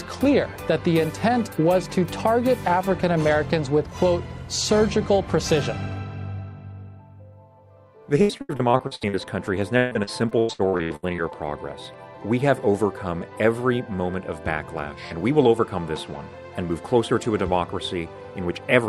clear that the intent was to target African Americans with, quote, surgical precision. The history of democracy in this country has never been a simple story of linear progress. We have overcome every moment of backlash, and we will overcome this one and move closer to a democracy in which